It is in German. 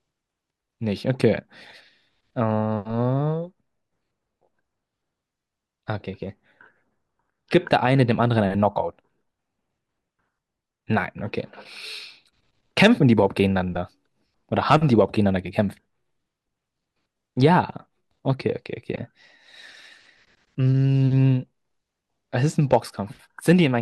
Nicht, okay. Äh, okay, okay. Gibt der eine dem anderen einen Knockout? Nein, okay. Kämpfen die überhaupt gegeneinander? Oder haben die überhaupt gegeneinander gekämpft? Ja. Okay, okay, okay. Mm, es ist ein Boxkampf. Sind die in einem